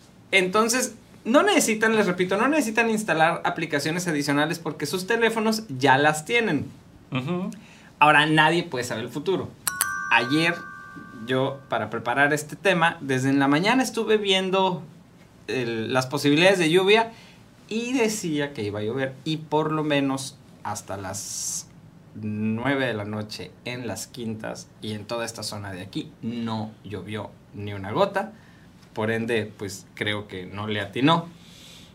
Entonces, no necesitan, les repito, no necesitan instalar aplicaciones adicionales porque sus teléfonos ya las tienen. Ahora nadie puede saber el futuro. Ayer yo, para preparar este tema, desde en la mañana estuve viendo las posibilidades de lluvia y decía que iba a llover y por lo menos hasta las 9 de la noche en las quintas y en toda esta zona de aquí no llovió ni una gota. Por ende, pues creo que no le atinó.